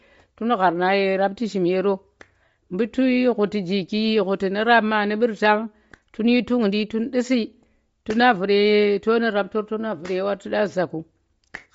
tu̱n ghar na ye rapti zhimero mu tu ghurti njiki, ghuti nu̱ rap ma nu mɓurtang tun yi tungndi tun nɗi su̱ tuna vu̱r ye to nu̱ raptor tuna vu̱r yo wor tu̱ ɗa zaa ku